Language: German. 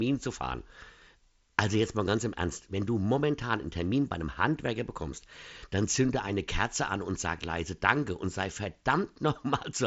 zu fahren. Also jetzt mal ganz im Ernst, wenn du momentan einen Termin bei einem Handwerker bekommst, dann zünde eine Kerze an und sag leise Danke und sei verdammt nochmal zu